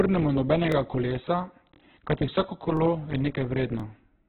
zavrnemo nobenega kolesa, kajti vsako kolo je nekaj vredno!